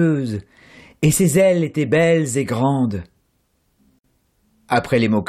et ses ailes étaient belles et grandes. Après les